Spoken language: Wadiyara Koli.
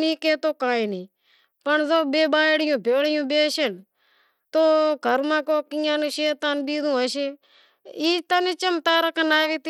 نیں کاہتو کائیں نیں، تو بئے بائڑیوں بھیگیں بیشیں تو گھر ماں کو کیئں شیطان بیزو ہوشے تنیں